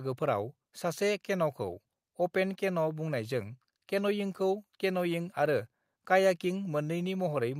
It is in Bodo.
बाहागोफोराव सासे केन'खौ अपेन केन' बुंनायजों केनयिंखौ केन'यिं आरो कायाकिं मोन्नैनि महरै